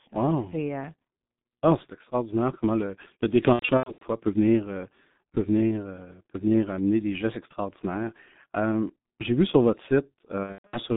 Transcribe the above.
C'est. Euh, ah, c'est extraordinaire comment le, déclencheur, des fois, peut venir, peut venir, peut venir amener des gestes extraordinaires. J'ai vu sur votre site, à ce